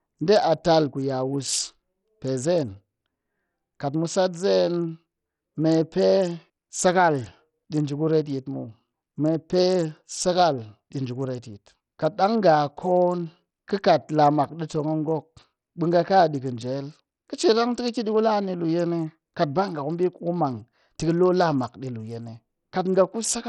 ɗe a tal ku yawus pe zeen me pe sakal ɗi njii ku retyi muw mepe sakal ɗi njii ku retyit, kat ɗang nga koon kɨ kat la mak ɗi tong a ngok ɓe ngaka ɗikɨn jel kɨ cin a rang tɨ kɨ ki ɗii kula ni luyen'ee, kat ba nga ku ɓi ku kɨmang ti kɨ ki ɗii ku lamak luyen'ee. Kat nga ku sakal